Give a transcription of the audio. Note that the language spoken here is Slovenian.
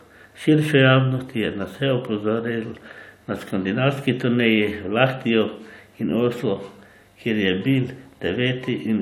Širšo javnost je nase opozoril na skandinavski turneji v Lahtiju in Oslu, kjer je bil deveti in